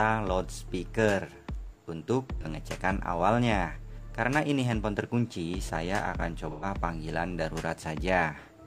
loudspeaker untuk pengecekan awalnya. Karena ini handphone terkunci, saya akan coba panggilan darurat saja.